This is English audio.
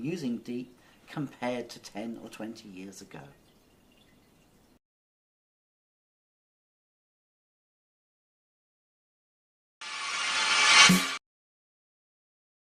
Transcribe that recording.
using DEET compared to 10 or 20 years ago.